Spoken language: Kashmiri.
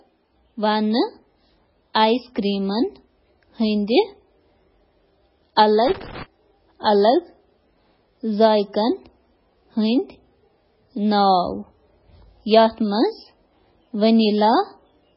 کینٛہہ آئس کریم ذائقہٕ چھِ: ونیلا: